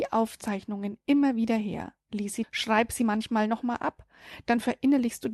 Aufzeichnungen immer wieder her, lies sie schreib sie manchmal nochmal ab, dann verinnerlichst du